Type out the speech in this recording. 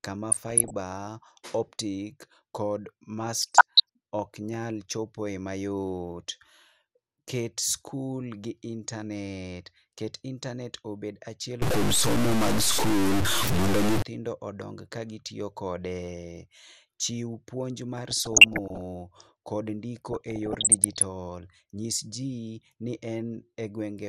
kama fiber optics kod MAST oknyal chopo e mayot. Ket skul gi internet. Ket internet obed achiel kuom somo mag skul mondo nyithindo odong ka gitiyo kode. Chiw puonj mar somo kod ndiko e yor digital. Nyis ji ni en e gwenge